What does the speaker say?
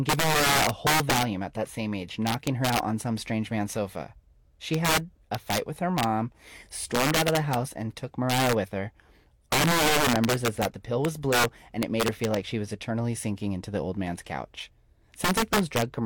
giving Mariah a whole Valium at that same age, knocking her out on some strange man's sofa. She had a fight with her mom, stormed out of the house, and took Mariah with her. All Mariah remembers is that the pill was blue and it made her feel like she was eternally sinking into the old man's couch. Sounds like those drug